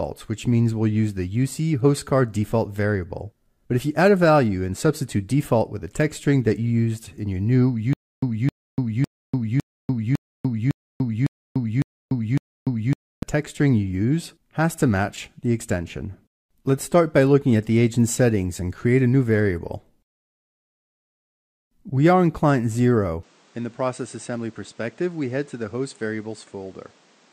which means we'll use the UC_HOSTCHAR default variable. But if you add a value and substitute default with a text string that you used in your new text string you use has to match the extension. Let's start by looking at the agent settings and create a new variable. We are in client 0. In the process assembly perspective, we head to the host variables folder.